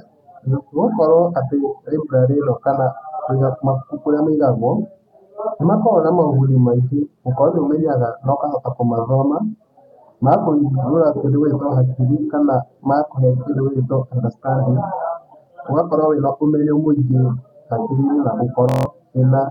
nĩ gũkorwo atĩ lĩbrarĩ ĩno kana kũrĩa mabuku kũrĩa maigagwo, nĩ makorwo maũguni maingĩ okorwo nĩ ũmenyaga na ũkahota kũmathoma, magakũhingũra kĩndũ gĩgũĩtwo hakiri kana magakuhee kĩndũ gĩgũĩtwo understanding, ugakorwo wĩna ũmenyo mũingĩ hakiri-inĩ na ũgakorwo wĩna